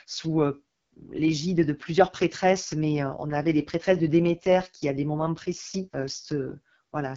sous l'égide de plusieurs prêtresses, mais on avait les prêtresses de Déméter qui, à des moments précis, se, voilà,